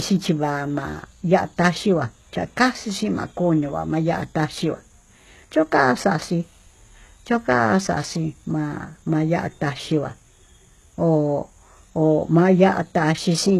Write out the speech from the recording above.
xhichí mana'a yata xhua kaxhixi makoño mayataxió chioka xhaxi, ñoka xaxii ma'a maya taxhiuá ho ho maya taxhii chin